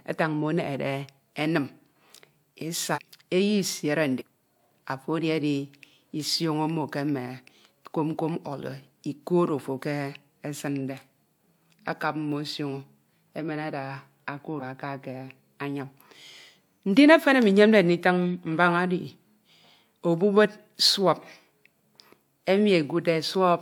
atañ mmo eneghere enim, esad, eyi isiere ndin afo edi edision̄o mmo ke mme kom kom ọl iko oro ofo ekesinde, akap mmo osion̄o emen ada aka urua aka ekeynyam. Ndin efen emi nyemde nditiñ mbaña edi emi ekudde obubid suọp, suọp